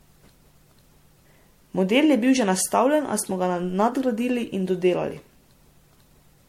Model je bil že nastavljen, a smo ga nadgradili in dodelali.